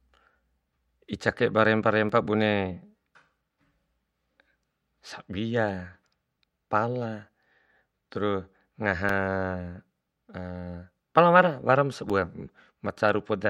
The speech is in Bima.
ica kai ba rempa rempa bune sabia, pala, terus ngaha pala wara, wara ma sabua, ma caru poda,